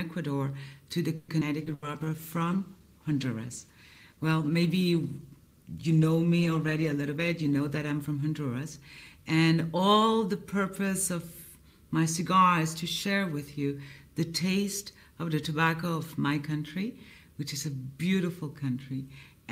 Ecuador to the Connecticut wrapper from Honduras. Well, maybe you know me already a little bit, you know that I'm from Honduras. And all the purpose of my cigar is to share with you the taste of the tobacco of my country, which is a beautiful country